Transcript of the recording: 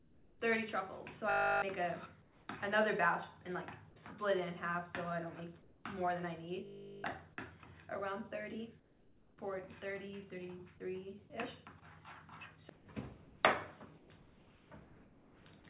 30 truffles, so I make a another batch and like split it in half so I don't make more than I need, but around 30 for 30, 33-ish.